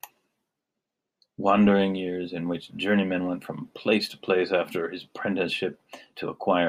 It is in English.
Wandering years, in which a journeyman went from place to place after his apprenticeship, to acquire